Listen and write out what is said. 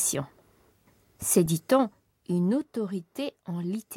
C'est, dit-on, une autorité en